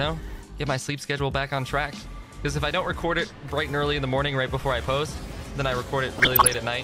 know? Get my sleep schedule back on track. Because if I don't record it bright and early in the morning right before I post, then I record it really late at night.